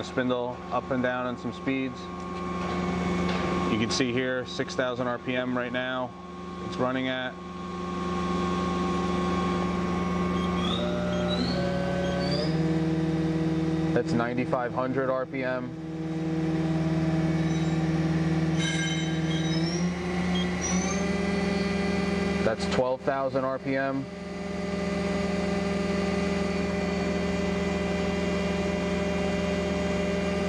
spindle up and down on some speeds. You can see here 6,000 RPM right now it's running at. That's 9,500 RPM. That's 12,000 RPM.